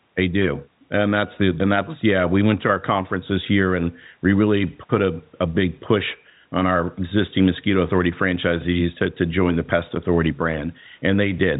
They do. And that's the, and that's, yeah, we went to our conference this year and we really put a, a big push on our existing mosquito authority franchisees to, to join the pest authority brand and they did